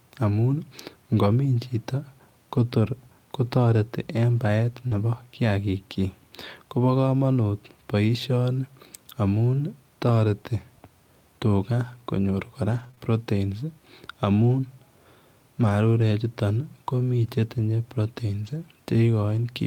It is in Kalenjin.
amuun ngo miin chitoo ko toor kotaretii en baet nebo kiagiik kyiik kobaa kamanuut boisioni amuun taretii tugaah konyoor kora proteins marurek chutoon ii komii che tinyei [proteins] ii che again